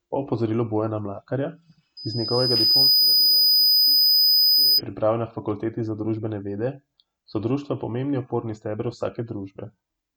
Po opozorilu Bojana Mlakarja iz njegovega diplomskega dela o društvih, ki jo je pripravil na fakulteti za družbene vede, so društva pomemben oporni steber vsake družbe.